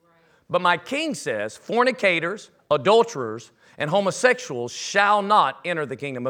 But my king says, Fornicators, adulterers, and homosexuals shall not enter the kingdom